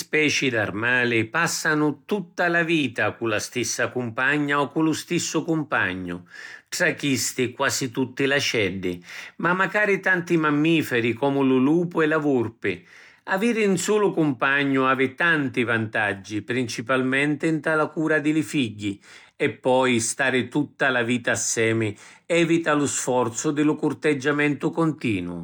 speci d’armali passanu tutta la vita cu la stissa cumpagna o cu lu stissu cumpagnu. Tra chisti quasi tutti l’aceddi. Ma macari tanti mammiferi comu lu lupu e la vurpi. Aviri ‘n sulu cumpagnu havi tanti vantaggi, principalmenti nta la cura di li figghi. E poi stari tutta la vita assemi evita lu sforzu di lu curteggiamentu continuu.